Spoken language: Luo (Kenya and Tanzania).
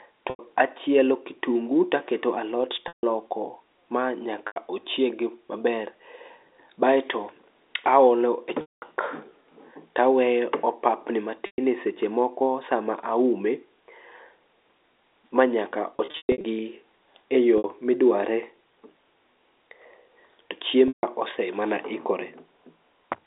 to achielo kitungu taketo alot taloko ma nyaka ochiegi maber baeto aolo e chak taweyo opapni matin e seche moko sama aume manyaka ochiegi e yo midware to chiemba osemana ikore.